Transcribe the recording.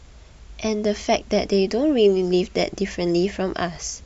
and the fact that they don't really live that differently from us